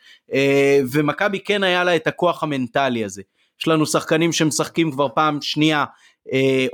אה, ומכבי כן היה לה את הכוח המנטלי הזה. יש לנו שחקנים שמשחקים כבר פעם שנייה אה,